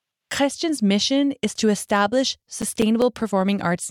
Christian's mission is to establish Sustainable Performing Arts